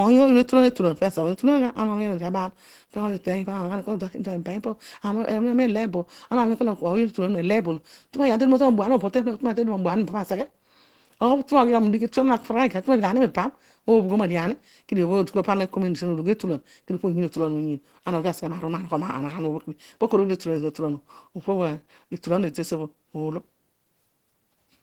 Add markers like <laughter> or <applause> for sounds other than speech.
aroiy netulan, ibha adio abaal pana na nogho ami akōl ido miban ipa bho. Ana wa me eleebo <unintelligible> ana miin akol oiy na tulan na zina tue ma ghiani tedum o tami ma bu meeleebo maseghe or tme mabhin aani mibam akani kedio pani useghe mologhi etukan kedio po oyiin otulanio moyiin <unintelligible> po okoro etulan bhazira notulan ō, etulan lo ezira utulam ōolō.